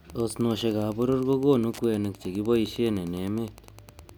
Osnosiek ab boror ko konu kwenik chekiboishen en emet.